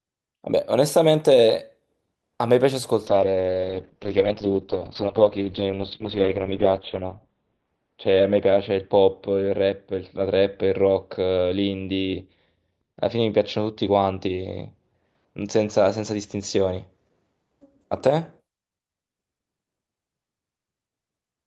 Vabbè, onestamente a me piace ascoltare praticamente tutto. Sono pochi i generi mus- musicali che non mi piacciono. Cioè, a me piace il pop, il rap, il- la trap, il rock, eh, l'indie. Alla fine mi piacciono tutti quanti, senza, senza distinzioni. A te?